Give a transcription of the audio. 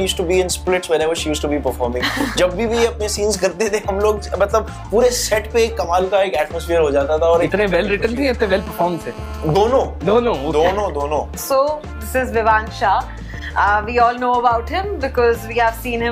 used to be in splits whenever she used to be performing जब भी भी अपने सीन्स करते थे हम लोग मतलब पूरे सेट पे एक कमाल का एक एटमॉस्फेयर हो जाता था और इतने वेल रिटन थे या थे वेल परफॉर्म थे दोनों दोनों दोनों दोनों so this is Vivaan Shah Uh, we all know about him because we have seen him